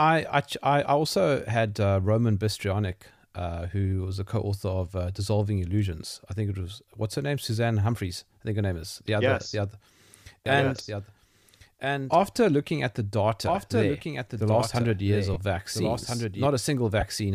I I, I also had uh, Roman Bystrianyk, uh, who was a co-author of uh, Dissolving Illusions. I think it was what's her name, Suzanne Humphries. I think her name is the other yes. the other, and after looking at the data there, the last 100 years of vaccines, not a single vaccine